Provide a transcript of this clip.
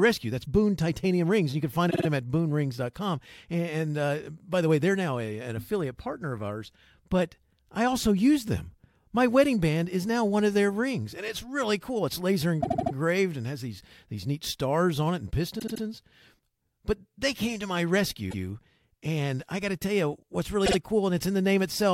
rescue. That's Boone Titanium Rings. You can find them at BooneRings.com. And uh, by the way, they're now a, an affiliate partner of ours, but I also use them. My wedding band is now one of their rings, and it's really cool. It's laser engraved and has these, these neat stars on it and pistons. But they came to my rescue, and I got to tell you what's really cool, and it's in the name itself.